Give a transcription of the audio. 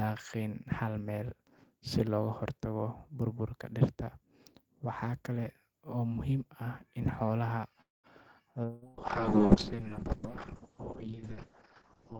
daqin hal meel si loga hortago bur burka waxaa kale oo muhiim ah in xolaha lagu hago si nawaad ah oo iyada oo